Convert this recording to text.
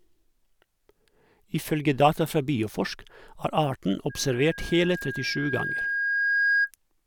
Ifølge data fra Bioforsk, er arten observert hele 37 ganger.